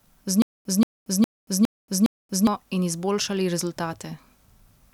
Z in izboljšali rezultate.